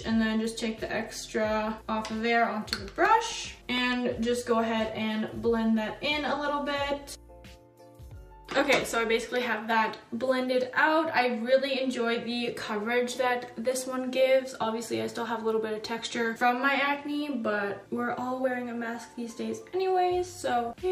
and then just take the extra off of there onto the brush and just go ahead and blend that in a little bit. Okay, so I basically have that blended out. I really enjoy the coverage that this one gives. Obviously, I still have a little bit of texture from my acne, but we're all wearing a mask these days anyways, so